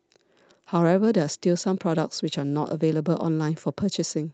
however there are still some products which are not available online for purchasing